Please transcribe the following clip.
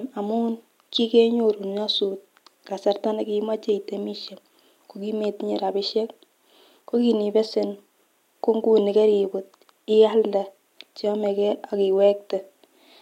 amun kikenyoru nyosut kasarta nekomoche itemishe ko kimetinye rabishek ko kinibesen ko nguni kiribut ialde chenomegee ak iwekte